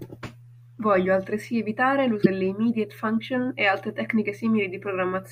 Voglio altresì evitare l'uso delle immediate function e altre tecniche simili di programmazione.